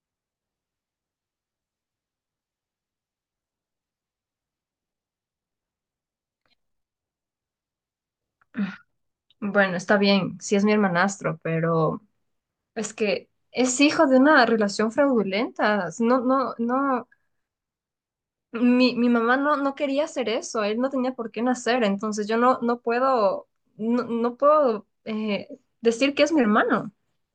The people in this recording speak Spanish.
Bueno, está bien, sí es mi hermanastro, pero es que es hijo de una relación fraudulenta. No, no, no. Mi, mi mamá no, no quería hacer eso, él no tenía por qué nacer, entonces yo no, no puedo, no, no puedo eh, decir que es mi hermano.